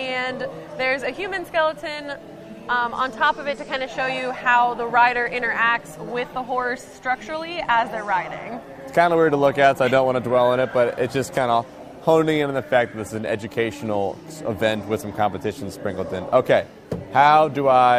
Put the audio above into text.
and there's a human skeleton um, on top of it to kind of show you how the rider interacts with the horse structurally as they're riding. It's kind of weird to look at, so I don't want to dwell on it, but it's just kind of honing in on the fact that this is an educational event with some competition sprinkled in. Okay, how do I